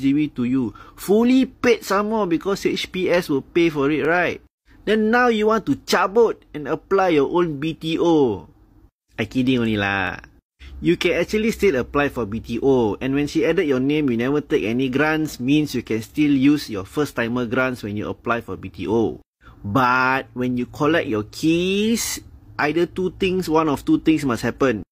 HDB to you. Fully paid some more because HPS will pay for it, right? Then now you want to cabut and apply your own BTO. I kidding only lah. You can actually still apply for BTO and when she added your name, you never take any grants means you can still use your first timer grants when you apply for BTO. But when you collect your keys, either two things, one of two things must happen.